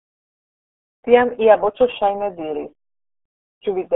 Tiam ia voĉo ŝajne diris: Ĉu vi